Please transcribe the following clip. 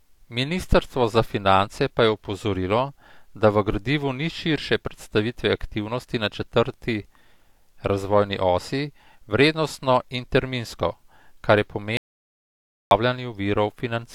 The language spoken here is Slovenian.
Ministrstvo za finance pa je opozorilo, da v gradivu ni širše predstavitve aktivnosti na četrti razvojni osi, vrednostno in terminsko, kar je pomembno zagotavljanju virov